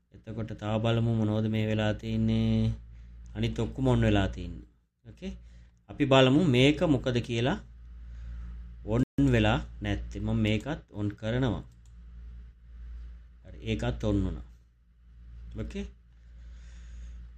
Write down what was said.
එතකොට තව බලමු මොනවද මේ වෙලා තින්නේ අනිත් ඔක්කොම ඔන් වෙලා තින්නේ ඕකේ අපි බලමු මේක මොකද කියලා ඔන් වෙලා නැත්තේ මම මේකත් ඔන් කරනවා හරි ඒකත් ඔන් වුණා ඕකේ